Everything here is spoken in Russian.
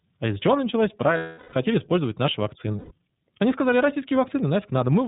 А из-за чего она началась? Правильно, захотели использовать наши вакцины. Они сказали, российские вакцины нафиг надо. Мы